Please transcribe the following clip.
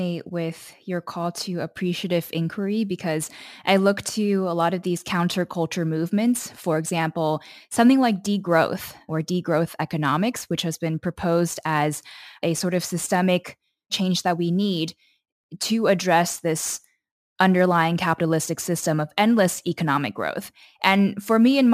with your call to appreciative inquiry because I look to a lot of these counterculture movements. For example, something like degrowth or degrowth economics, which has been proposed as a sort of systemic change that we need to address this underlying capitalistic system of endless economic growth. And for me, in